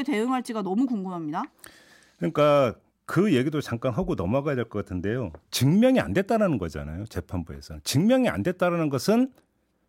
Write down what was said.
대응할지가 너무 궁금합니다. 그러니까 그 얘기도 잠깐 하고 넘어가야 될 것 같은데요. 증명이 안 됐다라는 거잖아요. 재판부에서는 증명이 안 됐다라는 것은